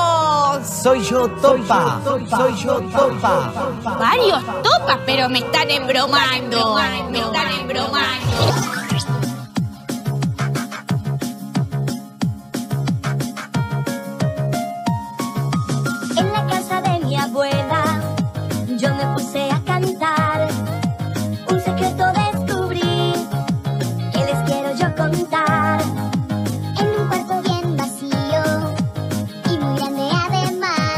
Soy yo Topa, soy yo Topa. Varios Topas, pero me están embromando. Me están embromando.